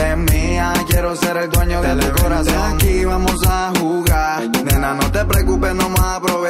mía. Quiero ser el dueño de tu corazón. Aquí vamos a jugar. Nena, no te preocupes, no me aprovechar.